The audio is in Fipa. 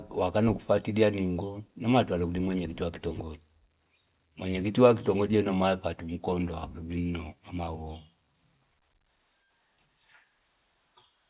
wakanu kufatili ya ningo. Na maatu wali kuli mwenye kitu wakitongo. Mwenye kitu wakitongo jeno na maafa tu mkondo hapibino.